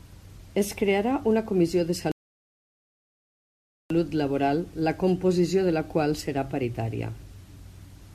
Es crearà una comissió de salut laboral la composició de la qual serà paritària.